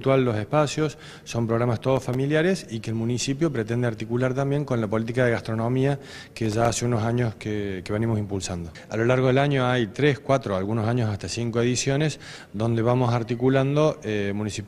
habitual los espacios, son programas todos familiares y que el municipio pretende articular también con la política de gastronomía que ya hace unos años que, venimos impulsando. A lo largo del año hay tres, cuatro, algunos años hasta cinco ediciones, donde vamos articulando eh, municipalidad,